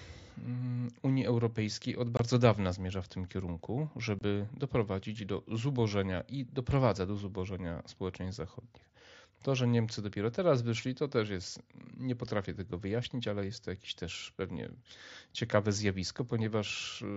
Mm, Unii Europejskiej od bardzo dawna zmierza w tym kierunku, żeby doprowadzić do zubożenia i doprowadza do zubożenia społeczeństw zachodnich. To, że Niemcy dopiero teraz wyszli, to też jest, nie potrafię tego wyjaśnić, ale jest to jakieś też pewnie ciekawe zjawisko, ponieważ y,